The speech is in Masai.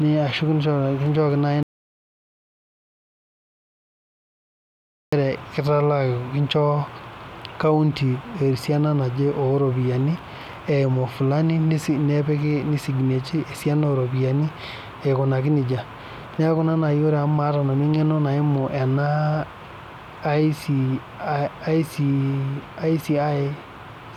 ashi kichooki naaji nchere kinjoo county esiana naaje oo ropiani eyimu benki Fulani nisignechi esiana oo ropiani aikunaki nejia neeku amu maata nanu eng'eno ee ACIA